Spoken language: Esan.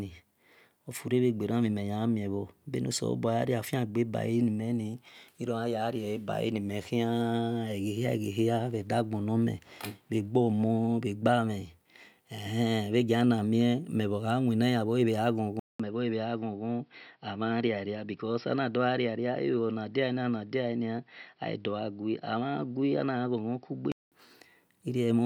ni ofure bhe gberami mel yan miebhar bje bo ya ria fia gbe nime khian irio oyan ya gja rieni mel khan bhe dagbon nor mel bhe gjo mat bje gba mhe bhe gianamie mel gja wina elgha egho gjon mel bho bhe gja gjon gjon aya guii amhangui ana gha gjon ghon kukgbe irrie